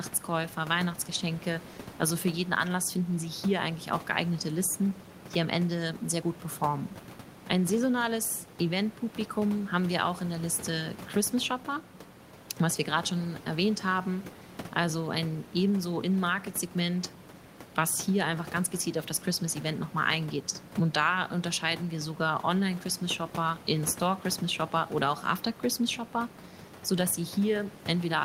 Weihnachtskäufer, Weihnachtsgeschenke. Also für jeden Anlass finden Sie hier eigentlich auch geeignete Listen, die am Ende sehr gut performen. Ein saisonales Eventpublikum haben wir auch in der Liste Christmas Shopper was wir gerade schon erwähnt haben. Also ein ebenso In-Market-Segment, was hier einfach ganz gezielt auf das Christmas-Event nochmal eingeht. Und da unterscheiden wir sogar Online-Christmas-Shopper, In-Store-Christmas-Shopper oder auch After-Christmas-Shopper, sodass Sie hier entweder